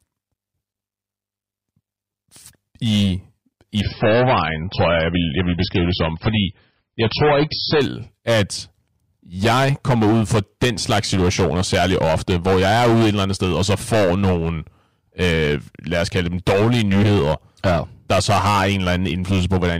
i, i forvejen, tror jeg, jeg vil, jeg vil beskrive det som. Fordi jeg tror ikke selv, at jeg kommer ud for den slags situationer særlig ofte, hvor jeg er ude et eller andet sted, og så får nogle, øh, lad os kalde dem dårlige nyheder, ja. der så har en eller anden indflydelse på, hvordan jeg